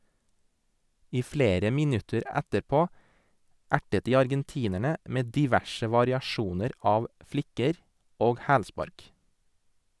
I flere minutter etterpå ertet de argentinerne med diverse variasjoner av flikker og hælspark.